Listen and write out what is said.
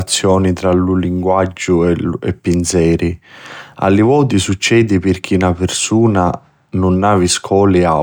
relazioni tra linguaggiu e pinseri. A li voti succedi pirchì na pirsuna nun avi scoli